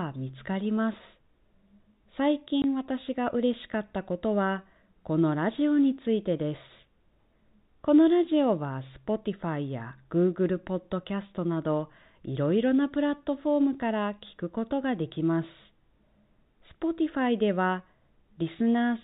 見つかります最近私が嬉しかったことはこのラジオについてですこのラジオは Spotify や Google Podcast などいろいろなプラットフォームから聞くことができます。Spotify ではリスナー